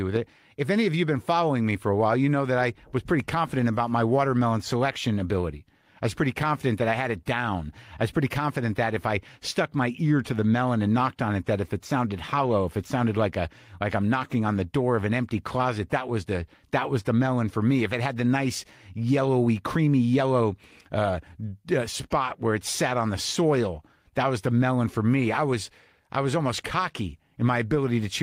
with it. If any of you have been following me for a while, you know that I was pretty confident about my watermelon selection ability. I was pretty confident that I had it down. I was pretty confident that if I stuck my ear to the melon and knocked on it, that if it sounded hollow, if it sounded like a like I'm knocking on the door of an empty closet, that was the that was the melon for me. If it had the nice yellowy, creamy yellow uh, uh, spot where it sat on the soil, that was the melon for me. I was I was almost cocky and my ability to choose